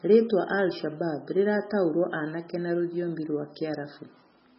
Ritwa al- shabab rirataũrwo anake na rũthĩomi rwa kiarabu